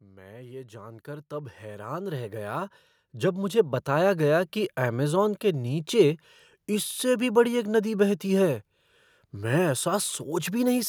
मुझे यह जान कर तब हैरान रह गया जब मुझे बताया गया कि ऐमेज़ॉन के नीचे इससे भी बड़ी एक नदी बहती है। मैं ऐसा सोच भी नहीं